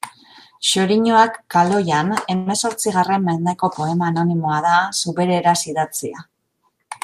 Xoriñoak kaloian hemezortzigarren mendeko poema anonimoa da, zubereraz idatzia.